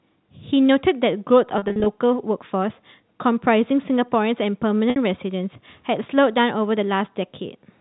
he noted that growth of the local workforce comprising Singaporeans and permanent residents had slowed down over the last decade